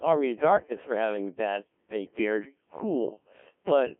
Army of Darkness for having a bad fake beard. Cool, but